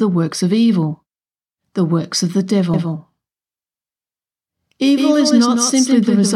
the works of evil, the works of the devil. Evil is not simply the result